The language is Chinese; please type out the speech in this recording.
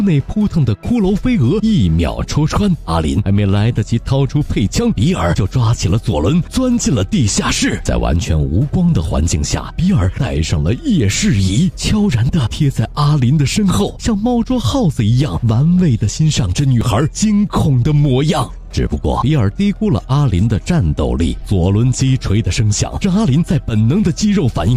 内扑腾的骷髅飞蛾一秒戳穿。阿林还没来得及掏出配枪，比尔就抓起了左轮，钻进了地下室。在完全无光的环境下，比尔戴上了夜视仪，悄然地贴在阿林的身后，像猫捉耗子一样，玩味地欣赏着女孩惊恐的模样。只不过比尔低估了阿林的战斗力，左轮击锤的声响让阿林在本能的肌肉反应